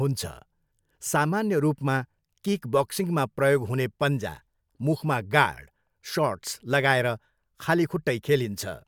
हुन्छ, सामान्य रूपमा किक बक्सिङमा प्रयोग हुने पन्जा, मुखमा गार्ड, सर्ट्स लगाएर खाली खुट्टै खेलिन्छ।